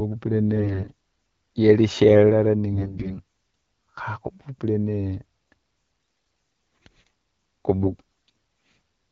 pirennee kuɓuk